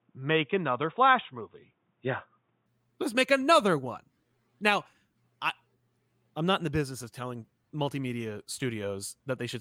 make another Flash movie. Yeah. Let's make another one. Now, I'm not in the business of telling multimedia studios that they should